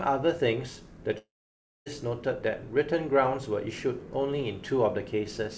other things the Justice noted that written grounds were issued only in two of the cases